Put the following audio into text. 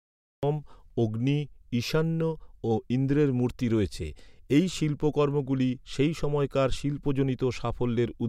যম, অগ্নি, ঈশান্য ও ইন্দ্রের মূর্তি রয়েছে। এই শিল্পকর্মগুলি সেই সময়কার শিল্পজনিত সাফল্যের